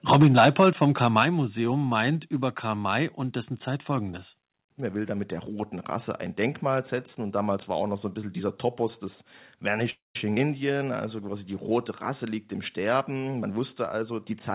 Robin Leipold vom Karl May Museum meint über Karl May und dessen Zeit folgendes. Er will damit der roten Rasse ein Denkmal setzen und damals war auch noch so ein bisschen dieser Topos des Vanishing Indian, also quasi die rote Rasse liegt im Sterben. Man wusste also, die